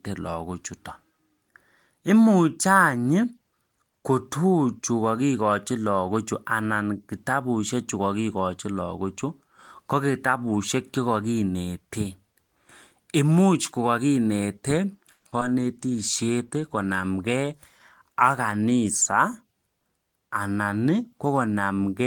lokok chuton. Imuche anyi kotukuchu kokikochi lokok chuu anan kitabushek chuu kokikochi lokok chuu ko kitabushek chekokineten, imuch kikokinete konetishet konamgee ak kanisa anan nii ko konamgee